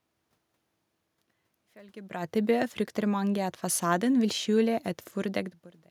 Ifølge Brattebø frykter mange at fasaden vil skjule et fordekt bordell.